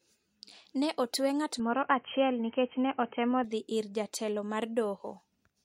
Ne otwe ng'at moro achiel nikech ne otemo thi ir jatelo mar doho